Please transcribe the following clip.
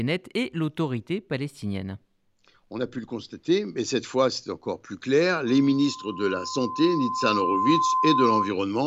Bennett et l'autorité palestinienne. On a pu le constater, mais cette fois c'est encore plus clair. Les ministres de la Santé, Nitzan Horowitz, et de l'Environnement,